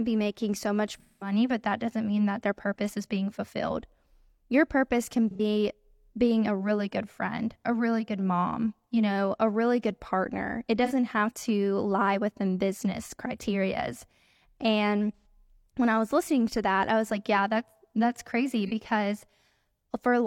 be making so much money, but that doesn't mean that their purpose is being fulfilled. Your purpose can be being a really good friend, a really good mom, you know, a really good partner. It doesn't have to lie within business criterias. And when I was listening to that, I was like, yeah, that's that's crazy because for a